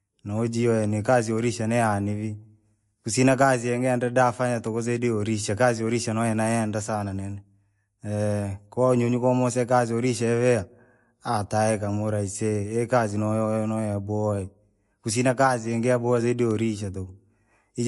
najii yani kazi yarisha niyani vii, kusina kazi yingi yenda dafanya tuku zaidi yarisha kazi yorisha noyo yaenda sana nini, konyunyu kamose kazi yarisha yaavea, tahika murii aisee hii kazi noyoyo nayaboha hii. Kusina kazi yingi yaboka zaidi yorisha tuku, hizi